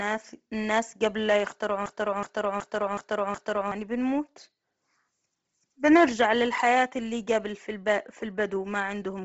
الناس-الناس قبل لا يخترعون يعني بنموت؟ بنرجع للحياة اللي قبل في الب -في البدو ما عندهم